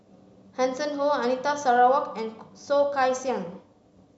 Hanson Ho Anita Sarawak and Soh Kay Siang